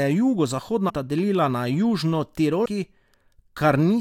jugozahodna fronta delila na južnotirolski, karnijski